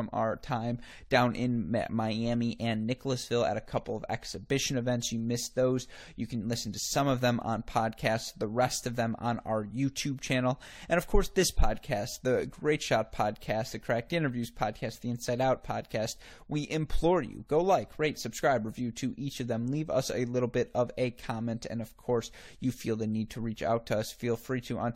our time down in Miami and Nicholasville at a couple of exhibition events. You missed those. You can listen to some of them on podcasts, the rest of them on our YouTube channel. And of course, this podcast, the Great Shot podcast, the Cracked Interviews podcast, the Inside Out podcast. We implore you go like, rate, subscribe, review to each of them. Leave us a little bit of a comment. And of course, you feel the need to reach out to us, feel free to on